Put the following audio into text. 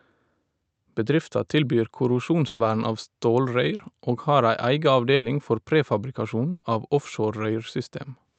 Bedrifta tilbyr korrosjonsvern av stålrøyr , og har ei eiga avdeling for prefabrikasjon av offshore røyrsystem.